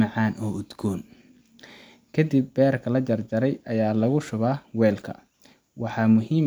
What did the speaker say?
udgoon kadib beerka lajarjarah Aya lagu shubah weelka waxa muhim